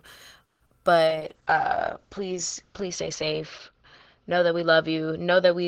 But uh, please, please stay safe. Know that we love you. Know that we